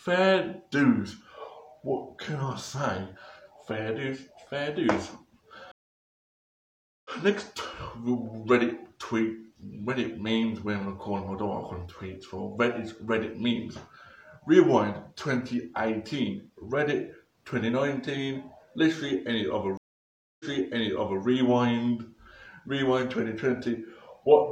Fair dues. What can I say? Fair dues. Fair dues. Next Reddit tweet, Reddit memes when calling, I don't want to call tweets for Reddit, Reddit memes. Rewind 2018, Reddit 2019, literally any other rewind, rewind 2020. What